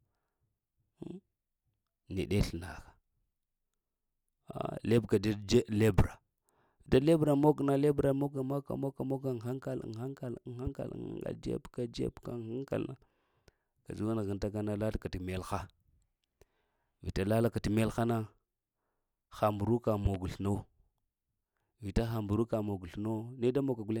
mmi neɗe slnagha ha a labka t dzebɗ lebra dan lebra mog na lebra moga maka moga moga makna ŋ hankal ŋ hankal ŋ hankal ŋ dzebka dzebka ŋ hankal. Ka juwa nəhenta ka na lala ka k melha. Vita lalaka t melha na, ha mbruka mug slnou vita ha mbruka t slna wo, ne da mun ka guleŋ.